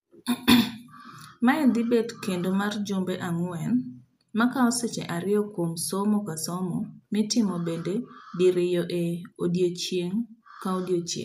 Mae dhibet kendo mar jumbe ang'wen makawo seche ariyo kuom somo kasomo mitimo bende diriyo e odiechieng' kodiechieng'.